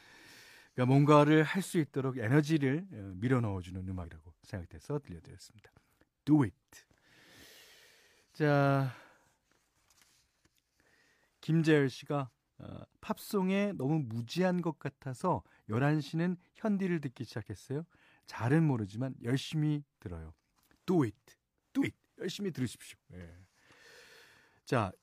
그러니까 뭔가를 할 수 있도록 에너지를 예, 밀어 넣어주는 음악이라고 생각돼서 들려드렸습니다. Do It. 자, 김재열 씨가 어, 팝송에 너무 무지한 것 같아서 11시는 현디를 듣기 시작했어요. 잘은 모르지만 열심히 들어요. Do it. Do it. 열심히 들으십시오. 예. 자,